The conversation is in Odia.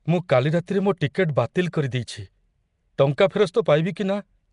ମୁଁ କାଲି ରାତିରେ ମୋ ଟିକେଟ୍ ବାତିଲ କରିଦେଇଛି । ଟଙ୍କା ଫେରସ୍ତ ପାଇବି କି ନା,